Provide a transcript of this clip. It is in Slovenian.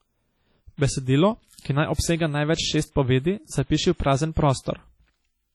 Besedilo, ki naj obsega največ šest povedi, zapiši v prazen prostor.